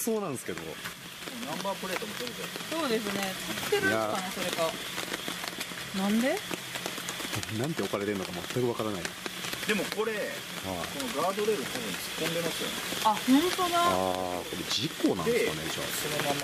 々なんですけどナンバープレートも取れてるそうですね取ってるんですかねそれかなんでなんて置かれてるのか全くわからないでもこれ、このガードレール多分突っ込んでますよねあ本当だあこれ事故なんですかねじゃあそのま